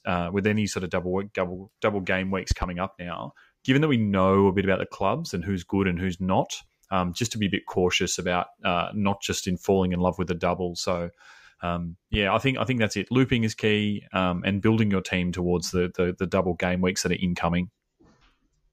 uh, with any sort of double double double game weeks coming up now. Given that we know a bit about the clubs and who's good and who's not, um, just to be a bit cautious about uh, not just in falling in love with a double. So. Um, yeah, I think I think that's it. Looping is key, um, and building your team towards the, the the double game weeks that are incoming.